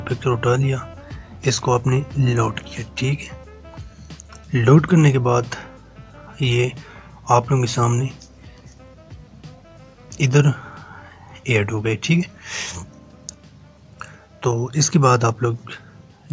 picture उठा लिया इसको आपने लोड किया ठीक है लोड करने के बाद ये आप लोगों के सामने इधर ऐड हो गए ठीक है तो इसके बाद आप लोग